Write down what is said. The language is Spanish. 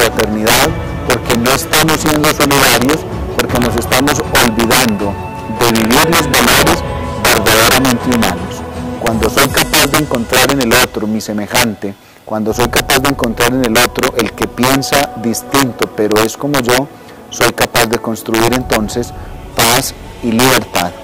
fraternidad, porque no estamos siendo solidarios, porque nos estamos olvidando de vivir los valores verdaderamente humanos. Cuando soy capaz de encontrar en el otro mi semejante, cuando soy capaz de encontrar en el otro el que piensa distinto pero es como yo, soy capaz de construir entonces paz y libertad.